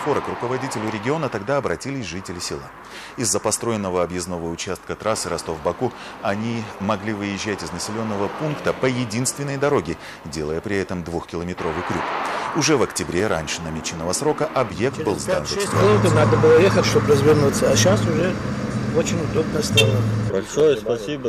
к руководителю региона тогда обратились жители села. Из-за построенного объездного участка трассы Ростов-Баку они могли выезжать из населенного пункта по единому единственной дороги, делая при этом двухкилометровый крюк. Уже в октябре раньше намеченного срока объект Через был сдан. 5-6 минут надо было ехать, чтобы развернуться, а сейчас уже очень удобно стало. Большое спасибо,